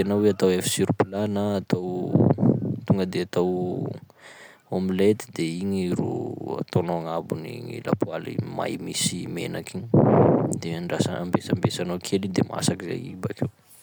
tianao i atao œuf sur plat na atao tonga de atao omelette de igny ro ataonao agnabon'igny lapoaly igny may misy menaky igny de andrasa- ambesambesanao kely i de masaky zay i bakeo.